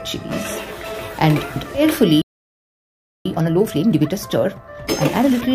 chilies. And carefully on a low flame, give it a stir and add a little